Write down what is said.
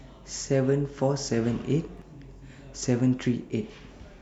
seven four seven eight seven three eight